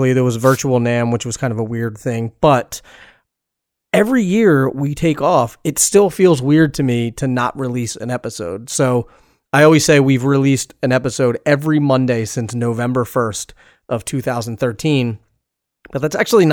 There was virtual NAMM, which was kind of a weird thing. But every year we take off, it still feels weird to me to not release an episode. So I always say we've released an episode every Monday since November 1st of 2013, but that's actually